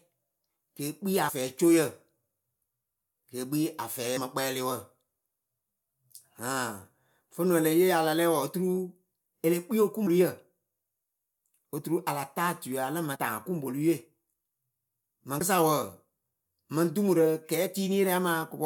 keekpi afɛcoyǝ. keekpi afɛɛyǝ mɨ kpɛlɩ wǝ. haŋ vǝnɨŋ e le yeeyɨ a la lɛ wɔɔ oturu e le kpii okuŋpolǝyǝ. Oturu a la taa otuiyǝ a lɨŋ mɨ taŋ okuŋpolǝye. Mɨŋkɨsa wǝ mɨŋ dumurǝ kɛɛtiiniyɨrɛ amaa